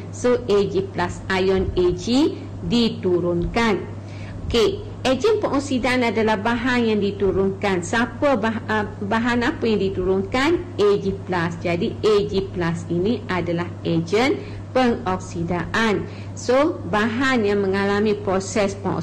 So Ag plus ion Ag diturunkan. Okey. Ejen pengoksidan adalah bahan yang diturunkan. Siapa bah, ah, bahan apa yang diturunkan? Ag+. Jadi Ag+ ini adalah ejen pengoksidaan. So, bahan yang mengalami proses